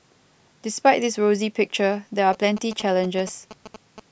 despite this rosy picture there are plenty challenges